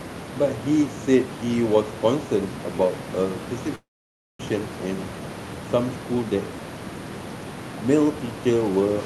but he said he was concerned about a perception in some school that male teacher were